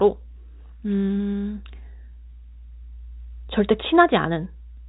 음, 절대 친하지 않은